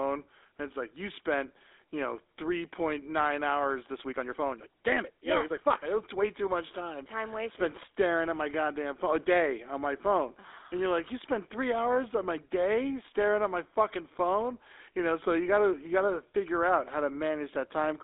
phone and it's like you spent, you know, 3.9 hours this week on your phone. You're like, damn it. You yeah. know, it's like, fuck, it was way too much time. Time wasted. Spent staring at my goddamn phone, a day on my phone. and you're like, you spent three hours of my day staring at my fucking phone? You know, so you gotta, you gotta figure out how to manage that time